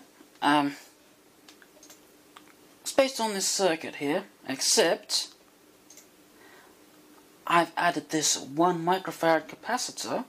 Um, it's based on this circuit here, except I've added this 1 microfarad capacitor.